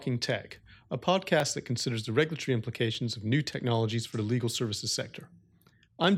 Tech, a podcast that considers the regulatory implications of new technologies for the legal services sector. I'm